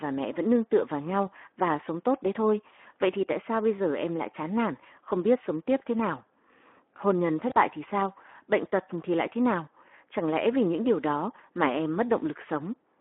và mẹ vẫn nương tựa vào nhau và sống tốt đấy thôi. Vậy thì tại sao bây giờ em lại chán nản, không biết sống tiếp thế nào? Hôn nhân thất bại thì sao? Bệnh tật thì lại thế nào? Chẳng lẽ vì những điều đó mà em mất động lực sống?